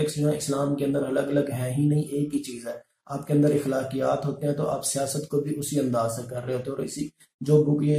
جو ہیں اسلام کے اندر الگ الگ ہیں ہی نہیں ایک ہی چیز ہے آپ کے اندر اخلاقیات ہوتے ہیں تو آپ سیاست کو بھی اسی انداز سے کر رہے ہوتے ہیں اور اسی جو بک یہ